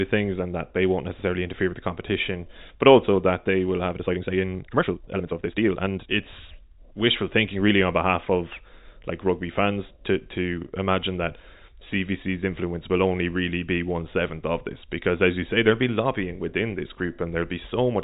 of things and that they won't necessarily interfere with the competition, but also that they will have a deciding say in commercial elements of this deal. And it's wishful thinking really on behalf of like rugby fans to to imagine that CVC's influence will only really be one seventh of this because, as you say, there'll be lobbying within this group and there'll be so much